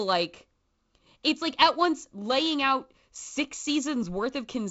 like it's like at once laying out six seasons worth of